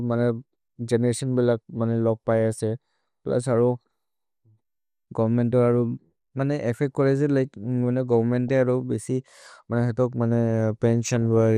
गेनेरतिओन् बेलगे लोग् पये ऐसे प्लुस्। अरु गोवेर्न्मेन्तो अरो मने एफ्फेच्त् करजे लिके गोवेर्न्मेन्ते अरो बिसि पेन्सिओन्